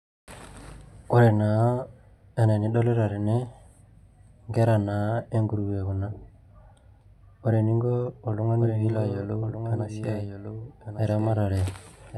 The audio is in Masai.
Ore naa enaa enidolita tene inkera naa enkuruwe kuna ore eninko oltung'ani pee ilo ayielou ena siai eramatare